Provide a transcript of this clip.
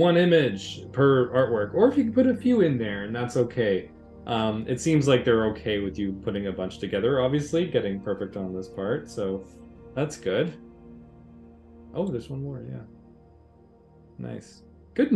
one image per artwork or if you can put a few in there and that's okay um, it seems like they're okay with you putting a bunch together, obviously, getting perfect on this part, so that's good. Oh, there's one more, yeah. Nice. Good